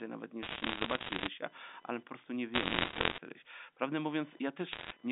nawet niż, niż zobaczyć Rysia, ale po prostu nie wiemy, że to jest Ryś. Prawdę mówiąc, ja też nie